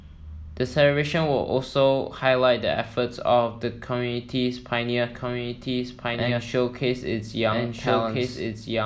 the celebration will also highlight the efforts of the community's pioneer and showcase its young talents